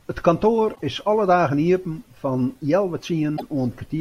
It kantoar is alle dagen iepen fan healwei tsienen oant kertier